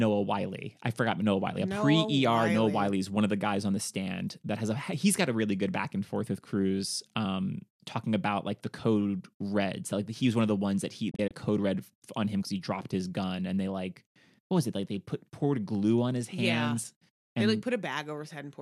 Noah Wyle. I forgot Noah Wyle. A pre ER Noah Wyle is one of the guys on the stand that has a. He's got a really good back and forth with Cruise. Um, talking about like the code red. So like he was one of the ones that he they had a code red on him because he dropped his gun and they like what was it like they put poured glue on his hands and they like put a bag over his head and